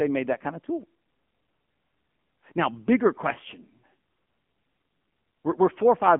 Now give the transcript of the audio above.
they made that kind of tool? Now, bigger question. We're, we're four or five